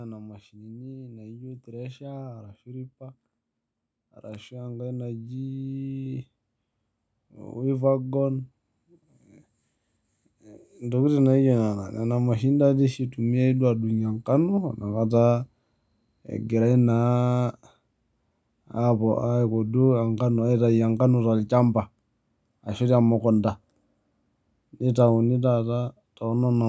nena mashinini naijo thresher arashu ripper arashu enkae naji weaver gone, intokiting naijo nena. Nena mashinini taadii oshi itumiae aadung'ie enkano inakata egirae naa aitayu enkano tolchamba ashu temukunta. Nitauni taata toonena